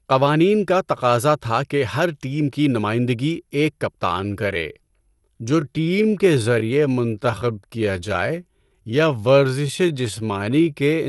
قوانین کا تقاضا تھا کہ ہر ٹیم کی نمائندگی ایک کپتان کرے، جو ٹیم کے ذریعے منتخب کیا جائے یا ورزش جسمانی کے